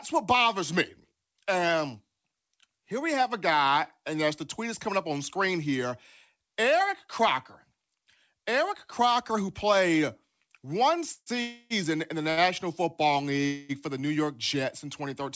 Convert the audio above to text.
what bothers me. Um, here we have a guy, and as the tweet is coming up on screen here, Eric Crocker. Eric Crocker, who played one season in the National Football League for the New York Jets in 2013,